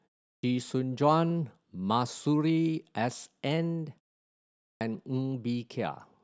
Chee Soon Juan Masuri S N and Ng Bee Kia